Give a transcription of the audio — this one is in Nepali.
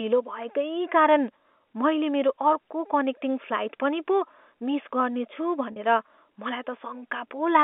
ढिलो भएकै कारण मैले मेरो अर्को कनेक्टिङ फ्लाइट पनि पो मिस गर्नेछु भनेर मलाई त शङ्का पो